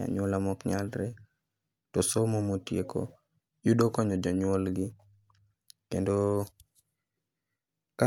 anyuola moknyalre, to somo motieko, yudo konyo jonyuolgi, kendo